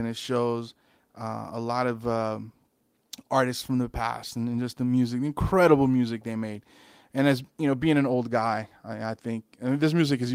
and it shows uh, a lot of. Uh, artists from the past and, and just the music, the incredible music they made. And as you know, being an old guy, I, I think this music is